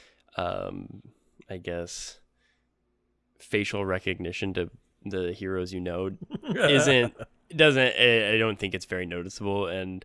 um, I guess, facial recognition to the heroes you know isn't doesn't I don't think it's very noticeable and